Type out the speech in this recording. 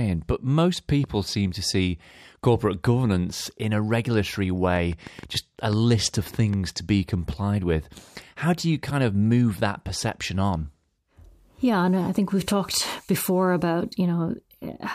saying, but most people seem to see corporate governance in a regulatory way, just a list of things to be complied with. How do you kind of move that perception on? Yeah, and I think we've talked before about, you know, how